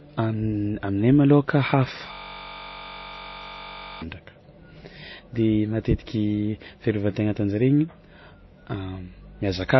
Am- aminay malôhaka hafa trandraka de matetiky fiarovan-tegna ataon-jare igny mihazakazaka